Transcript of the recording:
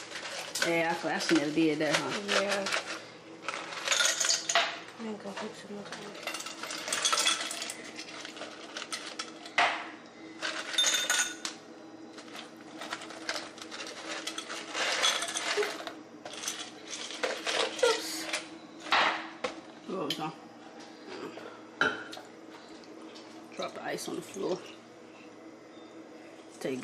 Yeah, I, I should never did that, huh? Yeah. I much on. Drop the ice on the floor. Stay